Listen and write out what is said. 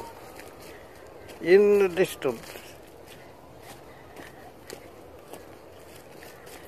In the distance.